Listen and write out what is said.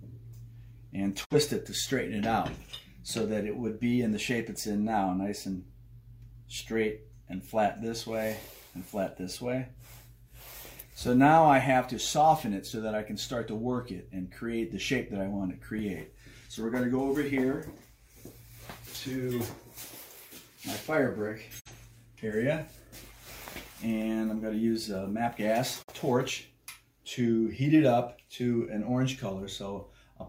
and twist it to straighten it out so that it would be in the shape it's in now, nice and straight and flat this way and flat this way. So now I have to soften it so that I can start to work it and create the shape that I want to create. So we're going to go over here to my fire brick area and I'm going to use a MAPP gas torch to heat it up to an orange color so